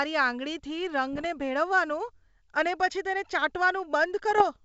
આંગળીથી રંગને ભેળવવાનું અને પછી તેને ચાટવાનું બંધ કરો.